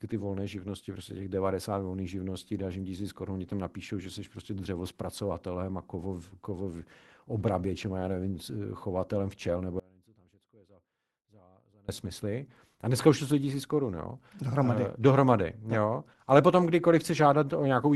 ty volné živnosti, prostě těch 90 volných živností, dáš jim tisíc korun, oni tam napíšou, že jsi prostě dřevospracovatelem a kovo, kovo obraběčem a já nevím, eh, chovatelem včel, nebo nesmysly. A dneska už to stojí si korun, jo? Dohromady. Uh, dohromady, no. jo. Ale potom, kdykoliv chceš žádat o nějakou